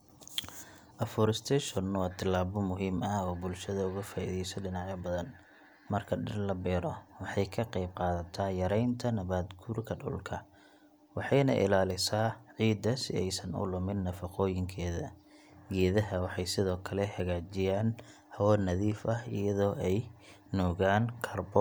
Afforestation waa tallaabo muhiim ah oo bulshada uga faa’iideyso dhinacyo badan. Marka dhir la beero, waxay ka qayb qaadataa yaraynta nabaad guurka dhulka, waxayna ilaalisaa ciidda si aysan u lumin nafaqooyinkeeda. Geedaha waxay sidoo kale hagaajiyaan hawo-nadiif ah, iyadoo ay nuugaan kaarboon